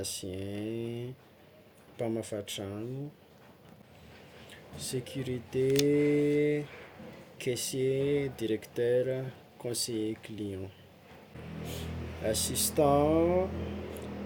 pharmacien, mpamafa trano, securité, caissier, directeur, conseiller client, assistant,